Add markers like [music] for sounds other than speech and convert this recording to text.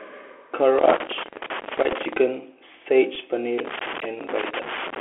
[noise] Karaage Fried Chicken Saag Paneer and Raita